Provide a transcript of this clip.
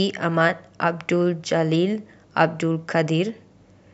Ahmad Abdul Jalil Abdul Kadir